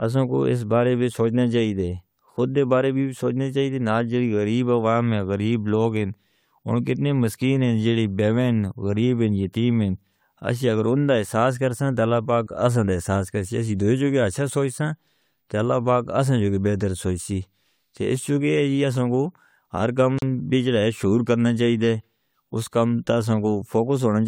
اساں کو اس بارے بھی سوچنا چاہی دے خود دے بارے بھی سوچنا چاہی دے۔ نا جڑی غریب عوام ہے غریب لوگ ہیں ان کتنے مسکین ہیں جڑی بیوین غریب ہیں یتیم ہیں۔ اس جگہ ایہ ہم کو ہر کم بیج رہا ہے شور کرنے چاہی دا۔ اس کم تاں سانوں کو فوکس ہونا